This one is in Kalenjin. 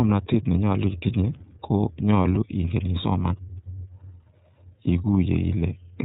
ngomnotet ne nyolu itinye ko nyolu ingen isoman, iguye ile